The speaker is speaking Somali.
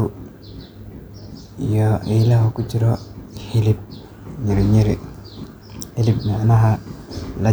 iyo eelaxa kujiro xilib nyiri nyiri, xilib micnaxa